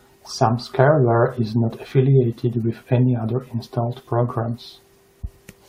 Some scareware is not affiliated with any other installed programs.